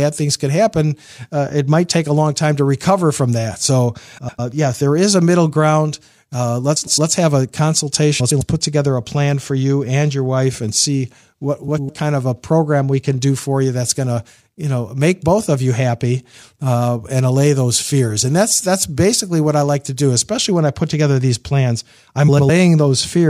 bad things can happen, uh, it might take a long time to recover from that. So uh, yeah, there is a middle ground. Uh, let's let's have a consultation. Let's put together a plan for you and your wife and see what what kind of a program we can do for you that's going to you know make both of you happy uh, and allay those fears and that's that's basically what i like to do especially when i put together these plans i'm allaying those fears